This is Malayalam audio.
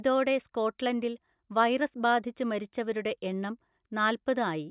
ഇതോടെ സ്‌കോട്ട്‌ലൻഡിൽ വൈറസ് ബാധിച്ച് മരിച്ചവരുടെ എണ്ണം നാല്‍പത്‌ ആയി.